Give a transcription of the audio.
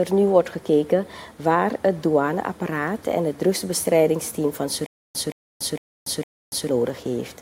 er nu wordt gekeken waar het douaneapparaat en het drugsbestrijdingsteam van Suriname nodig heeft.